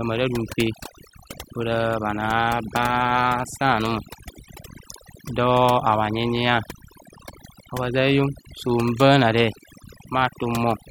runpeb ora abe eta anum. Do habha nyenyia. Obhazi a heyon so unvaana re bhatum